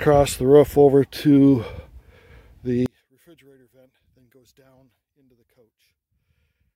across the roof over to the refrigerator vent, then goes down into the coach.